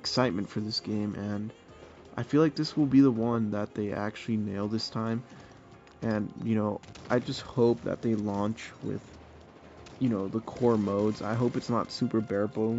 excitement for this game and I feel like this will be the one that they actually nail this time. And, you know, I just hope that they launch with, you know, the core modes. I hope it's not super bare bones